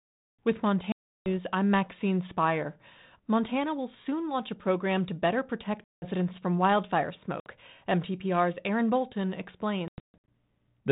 With Montana News, I'm Maxine Spire. Montana will soon launch a program to better protect residents from wildfire smoke. MTPR's Aaron Bolton explains. The